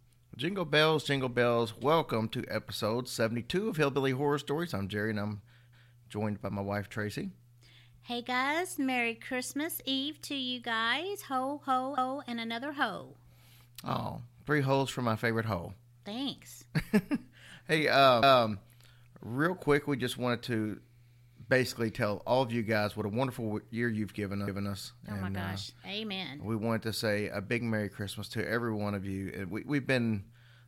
Jingle bells, jingle bells. Welcome to episode 72 of Hillbilly Horror Stories. I'm Jerry and I'm joined by my wife Tracy. Hey guys, Merry Christmas Eve to you guys. Ho, ho, and another ho. Oh, three holes for my favorite hole. Thanks. hey, um, real quick, we just wanted to basically tell all of you guys what a wonderful year you've given us. Oh and, my uh, gosh. Uh, Amen. We wanted to say a big Merry Christmas to every one of you. We, we've been